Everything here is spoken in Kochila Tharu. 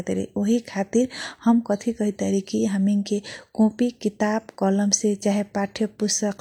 तारी वही खातिर हम कथि कहै तारी हामी के कोपी किताब कलम से चाहे पाठ्यपुस्तक